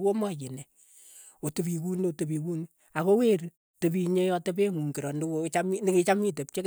komaye ne, otepi kuni otepi kuni, ako weri, tepi inyee atepe ng'ung kiro nekocham nikicham itepche